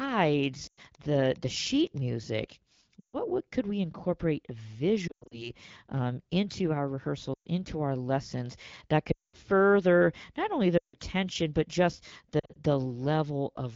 the the sheet music, what, what could we incorporate visually um, into our rehearsals, into our lessons that could further not only the retention, but just the, the level of